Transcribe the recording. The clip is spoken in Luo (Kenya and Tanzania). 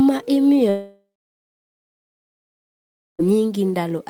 ma imiyo nyingi ndalo